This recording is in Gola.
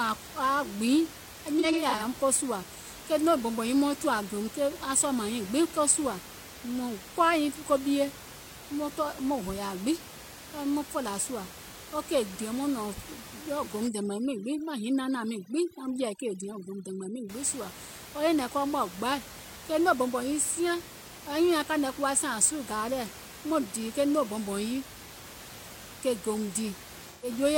kɔɔ mɔ̀ɛ̀ gbaì, ke noo bɔuŋ bɔ̀ùŋ yii siaŋ, anyùùŋ nyaŋ kàìŋ nɛ kuwa sȧȧŋ sùgàa lɛ̀ maŋ nɔŋ dìì ke noo bɔuŋ bɔ̀ùŋ yii kè gèùm dìì, joye,